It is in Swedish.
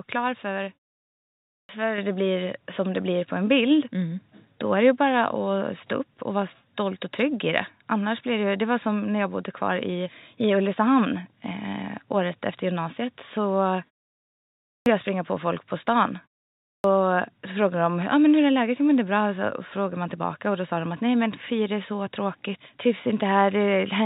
och klar för varför det blir som det blir på en bild mm. då är det ju bara att stå upp och vara stolt och trygg i det. Annars blir det ju, Det var som när jag bodde kvar i, i Ulricehamn eh, året efter gymnasiet. Så jag springa på folk på stan och så frågade de ah, men hur är läget? Ja, men det är bra. Och så frågade man tillbaka och då sa de att nej men fyra är så tråkigt. Trivs inte här, det